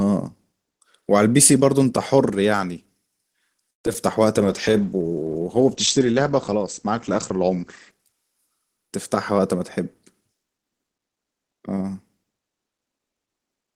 اه وعلى البي سي برضو انت حر يعني تفتح وقت ما تحب وهو بتشتري اللعبة خلاص معاك لآخر العمر تفتحها وقت ما تحب اه